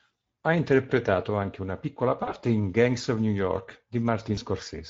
Ha interpretato anche una piccola parte in "Gangs of New York", di Martin Scorsese.